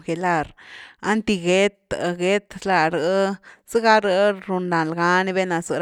congelar einty get-get la rh zëga rh run nald ga ni velna zë